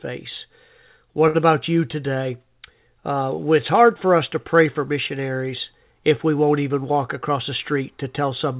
face. What about you today? Uh, it's hard for us to pray for missionaries if we won't even walk across the street to tell somebody